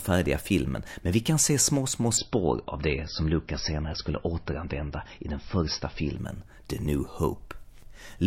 färdiga filmen, men vi kan se små, små spår av det som Lucas senare skulle återanvända i den första filmen. The New Hope.